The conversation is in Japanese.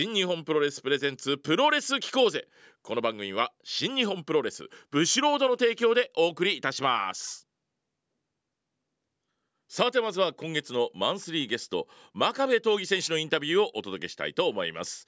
日本プロレスプレゼンツプロレス機構ぜこの番組は新日本プロレスブシロードの提供でお送りいたしますさてまずは今月のマンスリーゲスト真壁闘技選手のインタビューをお届けしたいと思います